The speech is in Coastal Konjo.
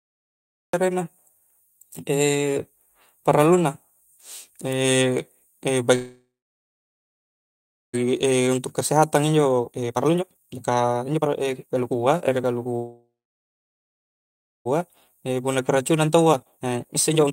arengna, e' paralunna e' untuk kesehatan injo' e'paralu injo' injo' kah e' kalukua' ere' kalukua' e' punna karacunang tawwa, e' isse' injo'